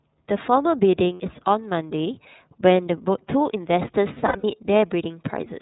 the formal bidding is on Monday when the two investors submit their bidding prices